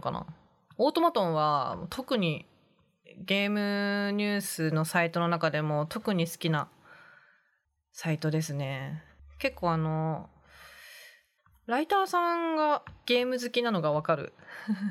かなオートマトンは特にゲームニュースのサイトの中でも特に好きなサイトですね。結構あの、ライターさんがゲーム好きなのがわかる